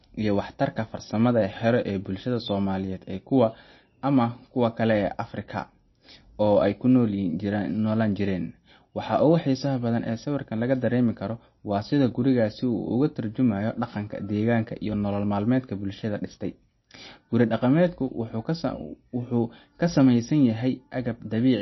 iyo waxtarka farsamada hore ee bulshada soomaaliyed ee kuwa ama kuwa kale ee Afrika oo ay kunolan jireen, waxaa ogu xiisa badan ey sawirkan laga dareemi karo waa sida gurigaas u oga tarjumayo dhaqanka deegganka iyo nolol malmeedka bulshada dhistay, guri dhaqameedku wuxuu kasameeysan yahay agab dabiici